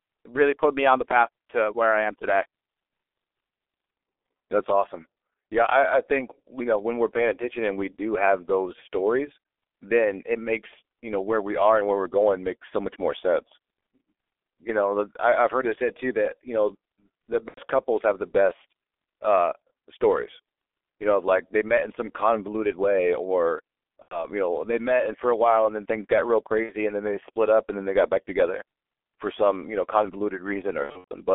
really put me on the path to where I am today. That's awesome. Yeah, I, I think, you know, when we're paying attention and we do have those stories, then it makes, you know, where we are and where we're going makes so much more sense you know, I, have heard it said too that you know the best couples have the best uh, stories, you know, of like they met in some convoluted way or, um, you know, they met and for a while and then things got real crazy and then they split up and then they got back together for some, you know, convoluted reason or something. But